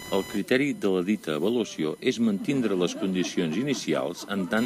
El criteri de la dita avaluació és mantindre les condicions inicials, en tant